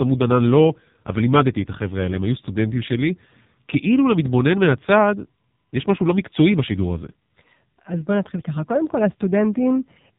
עמוד ענן לא, אבל לימדתי את החבר'ה האלה, הם היו סטודנטים שלי. כאילו למתבונן מהצד, יש משהו לא מקצועי בשידור הזה. אז בוא נתחיל ככה. קודם כל, הסטודנטים